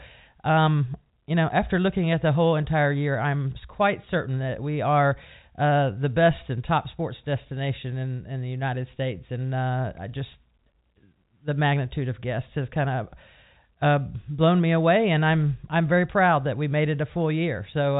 Um, you know, after looking at the whole entire year, I'm quite certain that we are uh, the best and top sports destination in, in the United States. And uh, I just, the magnitude of guests has kind of uh, blown me away. And I'm, I'm very proud that we made it a full year. So